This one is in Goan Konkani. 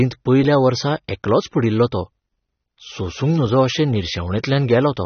पयल्या वर्सा एकलोच पडिल्लो तो. सोंसूंक नजो अशे निर्शेवणेंतल्यान गेलो तो.